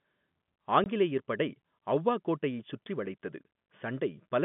ஆங்கிலேயர் படை ஔவா கோட்டையைச் சுற்றி வளைத்தது, சண்டை பல